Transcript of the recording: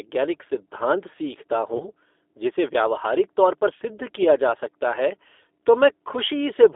वैज्ञानिक सिद्धांत सीखता हूं जिसे व्यावहारिक तौर पर सिद्ध किया जा सकता है तो मैं खुशी से